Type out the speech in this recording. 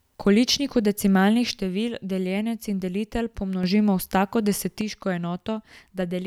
V količniku decimalnih števil deljenec in delitelj pomnožimo s tako desetiško enoto, da